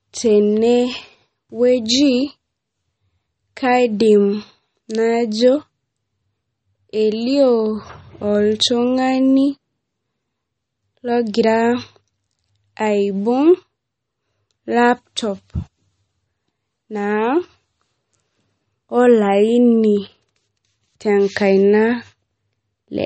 tenewueji, kaidim najo elio oltung'ani logira aibung' laptop naa, olaini tenkaina le